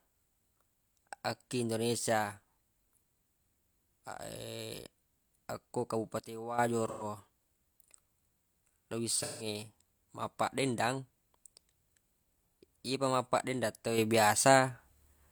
akki indonesia akko kabupaten wajo ro lo wissengnge mappaddendang yepa mappaddendang tawwe biasa